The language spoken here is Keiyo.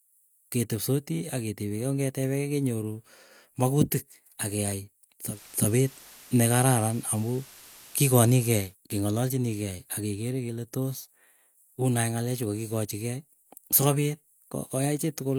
ketepsotii aketepekei kongetepekei kenyoru, makutik akeyai sopet nekararan amuu kikonigei keng'alalchinigei akekere kele toos. Unai ng'alechu kokikochi kei, sokopit ko koyai chitukul,